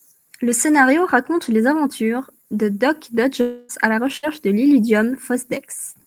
Le scénario raconte les aventures de Duck Dodgers à la recherche de l’Illudium Phosdex.